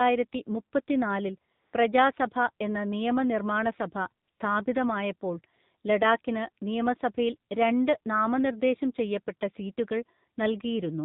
ആയിരത്തിതൊള്ളായിരത്തിമുപ്പത്തിനാലിൽ പ്രജാസഭ എന്ന നിയമനിർമ്മാണസഭ സ്ഥാപിതമായപ്പോൾ ലഡാക്കിന് നിയമസഭയിൽ രണ്ട് നാമനിർദ്ദേശം ചെയ്യപ്പെട്ട സീറ്റുകൾ നൽകിയിരുന്നു.